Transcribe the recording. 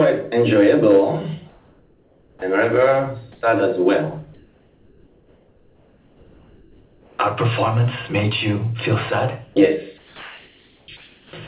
quite enjoyable and rather sad as well. Our performance made you feel sad? Yes.